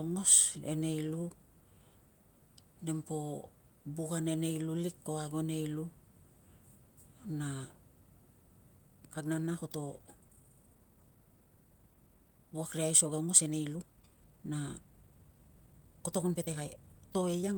aungos e nei lu nempo buk ane nei lu lik ko ago nei lu na kag nana koto wuak ri aisog aongos e nei lu na koto kun petekai. To eiang